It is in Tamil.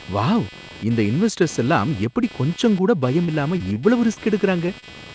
வாவ்! இந்த இன்வெஸ்டார்ஸ் எல்லாம் எப்படி கொஞ்சங்கூட பயமில்லாம இவ்வளவு ரிஸ்க் எடுக்கறாங்க!